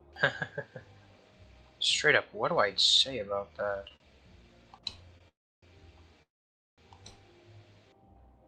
uh... Straight up, what do I say about that?